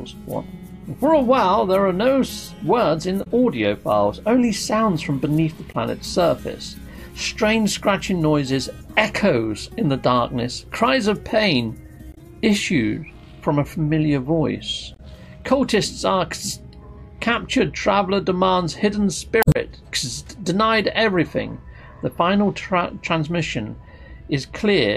What? For a while, there are no words in the audio files, only sounds from beneath the planet's surface. Strange scratching noises, echoes in the darkness, cries of pain issued from a familiar voice. Cultists are captured. Traveler demands hidden spirit. Denied everything. The final tra transmission is clear